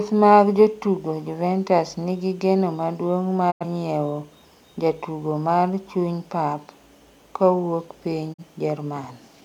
mag jotugo Joventus nigi geno maduong' mar nyiewo jatugo mar chuny pap kawuok piny Jerman